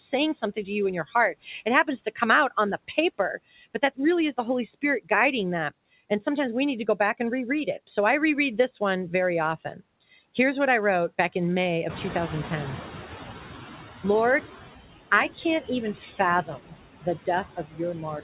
saying something to you in your heart. It happens to come out on the paper, but that really is the Holy Spirit guiding that. And sometimes we need to go back and reread it. So I reread this one very often. Here's what I wrote back in May of 2010 Lord, I can't even fathom the death of your martyrs.